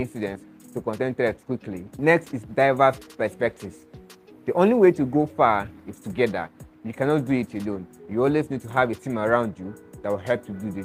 incidents to contain threats quickly. Next is diverse perspectives. The only way to go far is together you cannot do it alone. You always need to have a team around you that will help you do the